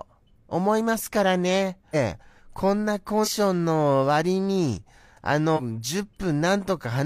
思いますからね。て、こんなコションの割に、あの、10分なんとか